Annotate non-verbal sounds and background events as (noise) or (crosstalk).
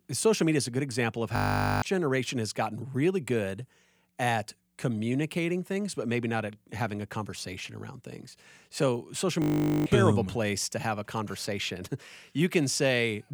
social media is a good example of how generation has gotten really good at communicating things, but maybe not at having a conversation around things. So social terrible Boom. place to have a conversation. (laughs) you can say